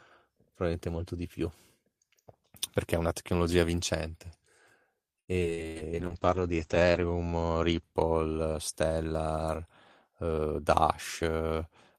probabilmente molto di più, perché è una tecnologia vincente. E, e non parlo di Ethereum, Ripple, Stellar, eh, Dash,